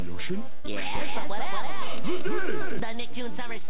The ocean? Yes, but what else? The day! The Nicktoon Summer